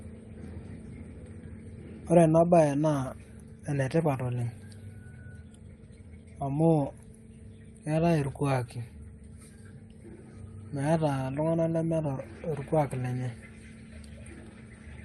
Ore enabae naa enetipat oleng'. Amuu ketae irkuaki. Meeta iltung'anak lemeeta orkuak lenye.